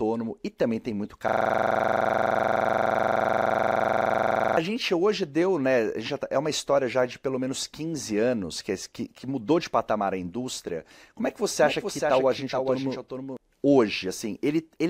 autônomo e também tem muito cara a gente hoje deu, né? Tá, é uma história já de pelo menos 15 anos que, é que, que mudou de patamar a indústria. Como é que você acha que está o agente autônomo hoje? Assim, ele, ele